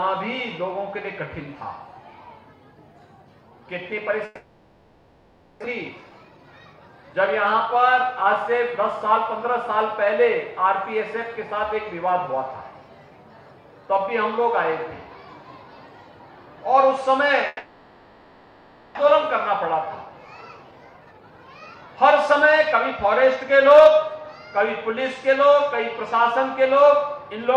भी लोगों के लिए कठिन था कितनी परेशानी थी जब यहां पर आज से 10 साल 15 साल पहले आरपीएसएफ के साथ एक विवाद हुआ था तब भी हम लोग आए थे और उस समय आंदोलन करना पड़ा था हर समय कभी फॉरेस्ट के लोग कभी पुलिस के लोग कभी प्रशासन के लोग इन